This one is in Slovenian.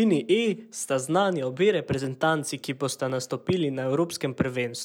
E sta znani obe reprezentanci, ki bosta nastopili na evropskem prvenstvu.